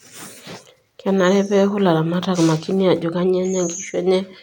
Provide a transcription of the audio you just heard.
Kenare peeki ilaramatak makini ajo kanyioo enya inkishu enye